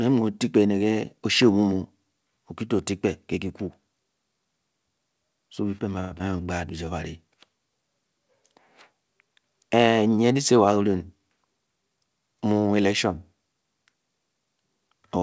mu okikpe ke o-shee omu-mu-bi uyi tō otikpe ke-kyiku' byi pén-ba pem kahbe kpaät bi ja baryi a'wugunye dyici wa'kiriumn mu'election.